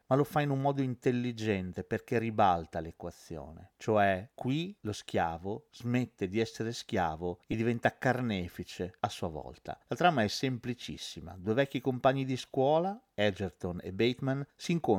ma lo fa in un modo intelligente perché ribalta l'equazione, cioè qui lo schiavo schiavo smette di essere schiavo e diventa carnefice a sua volta. La trama è semplicissima. Due vecchi compagni di scuola Edgerton e Bateman si